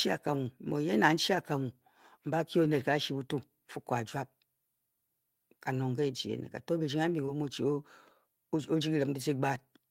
akamu mu o yen nana n chi akamu, a da kye oned ke ashibutu, n-fu ko a-jualo kanong nke n chi ene kato birying ambi nke o mu o chi o ordyi kirim ditce gba ad